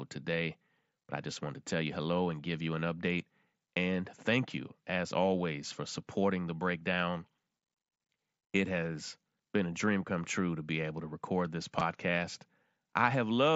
today. But I just wanted to tell you hello and give you an update. And thank you, as always, for supporting the breakdown. It has been a dream come true to be able to record this podcast I have loved